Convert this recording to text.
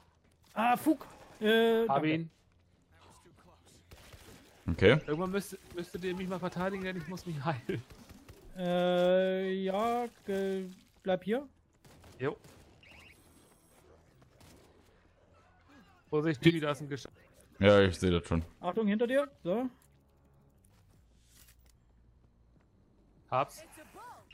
Ah, Fug! Äh, Hab ihn. Okay. Irgendwann müsste, müsstet ihr mich mal verteidigen, denn ich muss mich heilen. Äh, ja, bleib hier. Jo. Vorsicht, Dü, da ist ein Gesch Ja, ich sehe das schon. Achtung, hinter dir. So. Hab's.